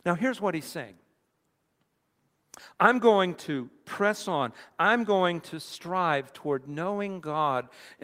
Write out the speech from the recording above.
Now, here's what he's saying I'm going to press on. I'm going to strive toward knowing God